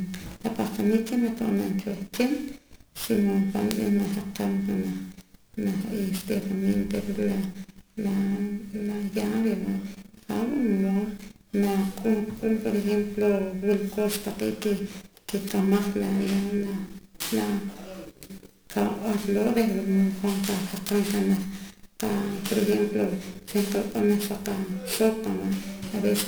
la pahqanik ke nakab'anam cha wehchin si wulmood pa'na najaqam janaj este herramienta ruu' l la llave va jaa wulmood q'uun q'uun por ejemplo wula cosa taqee' ke nkamaj la kaab'al loo' reh wulmood hoj nqajaqam por ejemlo si nqaloq'om janaj sa qasopa va aves